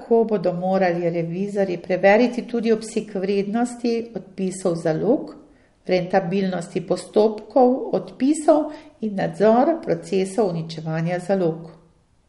podrobnosti ni želel razkriti, je pa dejal, da so pridržane že zaslišali.